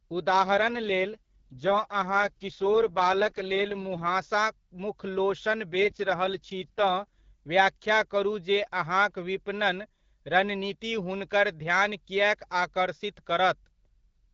उदाहरण लेल, जँ अहाँ किशोर बालक लेल मुहाँसा मुखलोशन बेच रहल छी तँ व्याख्या करू जे अहाँक विपणन रणनीति हुनकर ध्यान किएक आकर्षित करत।